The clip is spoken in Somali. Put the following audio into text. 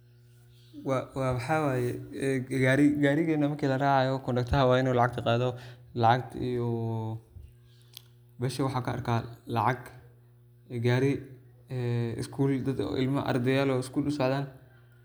waxa weye gariga marka laracayo, konduktaha inu lacagta qadoo weye iyo mesha waxan ka arka lacag. Gari ilma iskul ardayaal oo u socdan